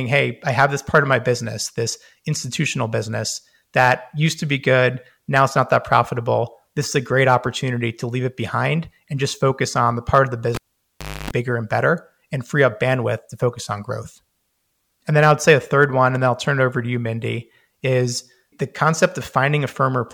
hey, I have this part of my business, this institutional business that used to be good. Now it's not that profitable. This is a great opportunity to leave it behind and just focus on the part of the business bigger and better and free up bandwidth to focus on growth. And then I would say a third one, and then I'll turn it over to you, Mindy, is the concept of finding a firmer